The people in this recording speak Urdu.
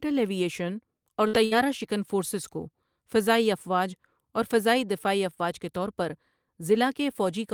ایوی ایشن اور طیارہ شکن فورسز کو فضائی افواج اور فضائی دفاعی افواج کے طور پر ضلع کے فوجی